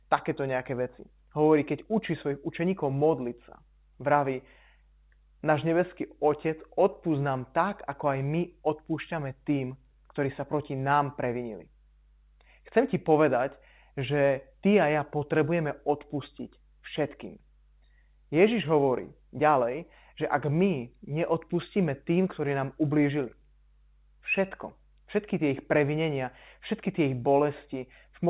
takéto nejaké veci. Hovorí, keď učí svojich učeníkov modliť sa. Vraví, náš nebeský Otec odpúsť nám tak, ako aj my odpúšťame tým, ktorí sa proti nám previnili. Chcem ti povedať, že ty a ja potrebujeme odpustiť všetkým. Ježiš hovorí ďalej, že ak my neodpustíme tým, ktorí nám ublížili, všetko, Všetky tie ich previnenia, všetky tie ich bolesti,